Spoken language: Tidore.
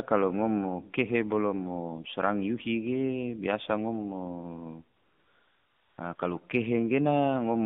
kalo ngom mo kehe bolo mo srang yuhi ge biasa ngom mo, a kalo kehe gena ngom